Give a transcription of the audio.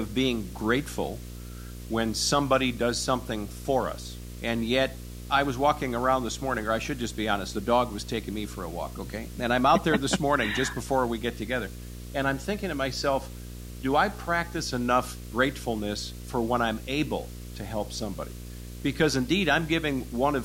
of being grateful when somebody does something for us. And yet, I was walking around this morning, or I should just be honest, the dog was taking me for a walk, okay? And I'm out there this morning just before we get together. And I'm thinking to myself, do I practice enough gratefulness for when I'm able to help somebody? because indeed I'm giving one of